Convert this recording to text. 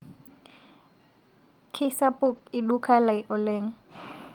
Keisapuk lduka lai oleng